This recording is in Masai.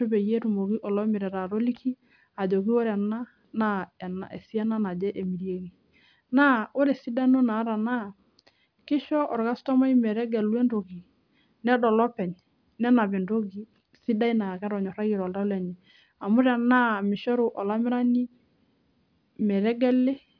peyiee etumoki olomirita atoliki ajoki oree enaa naa esiana naje emirieki naa ore esidano naata naa keisho orkastomai metegelu entoki nedol openy nenap entoki sidai naa ketonyorrayie toltau lenye amu tenaa meishoru olamirani metegeli